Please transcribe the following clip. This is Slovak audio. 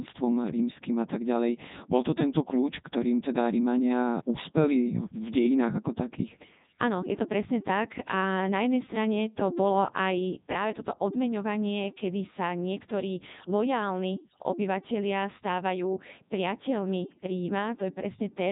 rímskym a tak ďalej. Bol to tento kľúč, ktorým teda Rímania uspeli v dejinách ako takých? Áno, je to presne tak a na jednej strane to bolo aj práve toto odmeňovanie, kedy sa niektorí lojálni obyvatelia stávajú priateľmi Ríma, to je presne